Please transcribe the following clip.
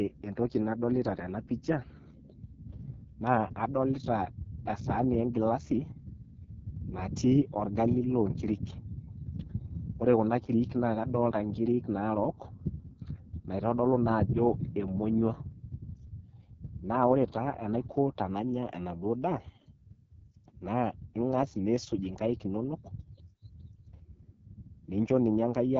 entoki nadolita tena ]cs]picha naa adolita esaani engilasi natii orgali loonkirik. Ore kuna kirik naa kadolta nkirik naarook naitodolu naajo emonyua. Naa ore taa enaiko tenanya enaduo daa naa ing'as nisuj inkaik inonok, nincho ninye enkai